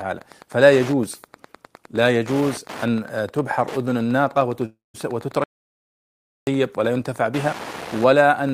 وتعالى، فلا يجوز لا يجوز أن آه، تبحر أذن الناقة وتترك تسيب ولا ينتفع بها ولا